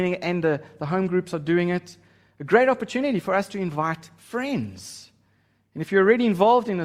it, and the, the home groups are doing it. A great opportunity for us to invite friends. And if you're already involved in a